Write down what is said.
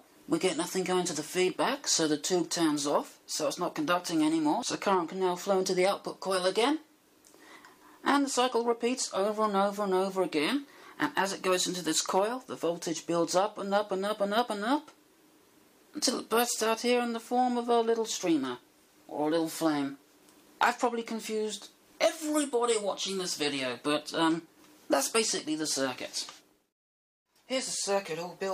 we get nothing going to the feedback, so the tube turns off, so it's not conducting anymore, so current can now flow into the output coil again. And the cycle repeats over and over and over again, and as it goes into this coil, the voltage builds up and up and up and up and up, until it bursts out here in the form of a little streamer, or a little flame. I've probably confused everybody watching this video, but um, that's basically the circuit. Here's the circuit all built